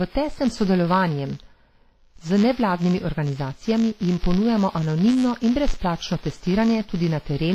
tesnem sodelovanjem z nevladnimi organizacijami jim ponujamo anonimno in brezplačno testiranje tudi na terenu,